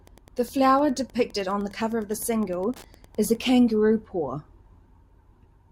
The flower depicted on the cover of the single is a Kangaroo paw.